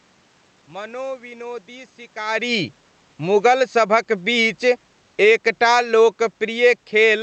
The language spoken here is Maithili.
मनोविनोदी शिकारी, मुगल सभक बीच एक टा लोकप्रिय खेल